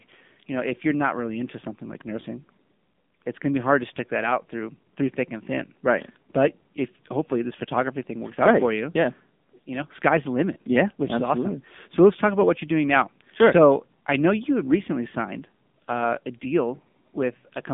you know if you're not really into something like nursing, it's gonna be hard to stick that out through through thick and thin. Right. But if hopefully this photography thing works out right. for you, yeah, you know, sky's the limit. Yeah, which absolutely. is awesome. So let's talk about what you're doing now. Sure. So I know you had recently signed uh, a deal with a